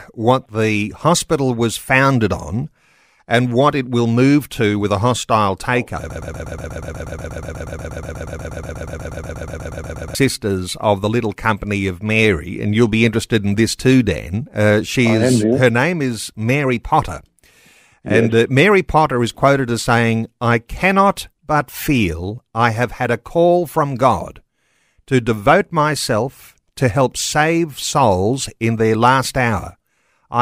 what the hospital was founded on and what it will move to with a hostile takeover. Sisters of the Little Company of Mary, and you'll be interested in this too, Dan. Uh, she is, am, yeah. her name is Mary Potter, yes. and uh, Mary Potter is quoted as saying, "I cannot but feel I have had a call from God to devote myself to help save souls in their last hour. I